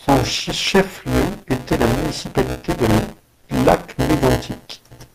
Son chef-lieu était la municipalité de Lac-Mégantic.